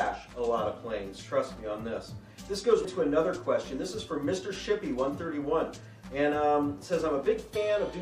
a lot of planes. Trust me on this. This goes into another question. This is from Mr. Shippy 131 and um, says, I'm a big fan of Do